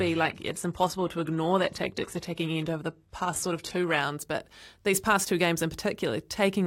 be like it's impossible to ignore that Tactix attacking end over the past sort of two rounds. But these past two games in particular, taking